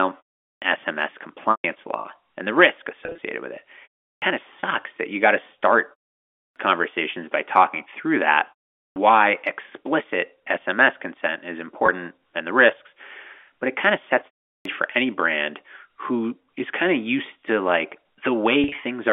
SMS compliance law and the risk associated with it. kind of sucks that you got to start conversations by talking through that why explicit SMS consent is important and the risks, but it kind of sets the stage for any brand who is kind of used to like the way things